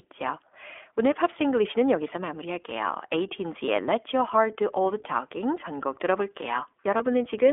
있죠 오늘 팝싱글리시는 여기서 마무리할게요. 에이틴즈의 Let Your Heart Do All The Talking 전곡 들어볼게요. 여러분은 지금